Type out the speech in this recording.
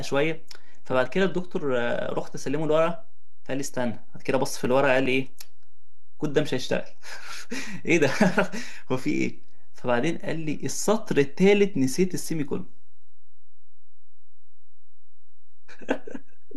شويه فبعد كده الدكتور آه، رحت اسلمه الورقه فقال لي استنى بعد كده بص في الورقه قال لي ايه الكود ده مش هيشتغل ايه ده هو في ايه فبعدين قال لي السطر الثالث نسيت السيمي كولون